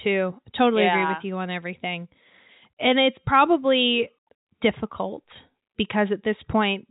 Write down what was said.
too. totally yeah. agree with you on everything. And it's probably difficult because at this point